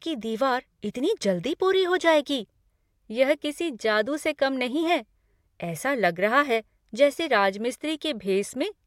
की दीवार इतनी जल्दी पूरी हो जाएगी, यह किसी जादू से कम नहीं है! ऐसा लग रहा है जैसे राजमिस्त्री कि भेस में